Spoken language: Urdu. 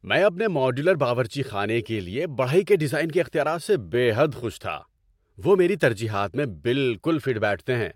میں اپنے ماڈیولر باورچی خانے کے لیے بڑھئی کے ڈیزائن کے اختیارات سے بے حد خوش تھا۔ وہ میری ترجیحات میں بالکل فٹ بیٹھتے ہیں!